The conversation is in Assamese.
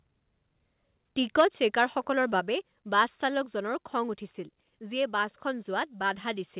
টিকট চেকাৰসকলৰ বাবে বাছ চালকজনৰ খং উঠিছিল, যিয়ে বাছখন যোৱাত বাধা দিছিল।